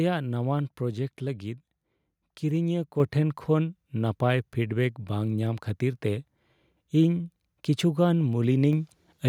ᱟᱞᱮᱭᱟᱜ ᱱᱟᱶᱟᱱ ᱯᱨᱳᱰᱟᱠᱴ ᱞᱟᱹᱜᱤᱫ ᱠᱤᱨᱤᱧᱤᱭᱟᱹ ᱠᱚ ᱴᱷᱮᱱ ᱠᱷᱚᱱ ᱱᱟᱯᱟᱭ ᱯᱷᱤᱰᱵᱟᱠ ᱵᱟᱝ ᱧᱟᱢ ᱠᱷᱟᱹᱛᱤᱨᱛᱮ ᱤᱧ ᱠᱤᱪᱷᱩᱜᱟᱱ ᱢᱩᱞᱤᱱᱤᱧ